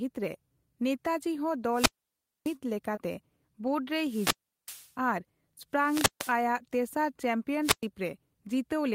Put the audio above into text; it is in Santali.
ᱨᱮ, ᱱᱮᱛᱟᱡᱤ ᱦᱚᱸ ᱫᱚᱞ ᱞᱮᱠᱟᱛᱮ ᱵᱳᱨᱰ ᱟᱨ ᱟᱭᱟᱜ ᱛᱮᱥᱟᱨ ᱪᱟᱢᱯᱤᱭᱟᱱ ᱥᱤᱯᱨᱮ ᱡᱤᱛᱟᱹᱣ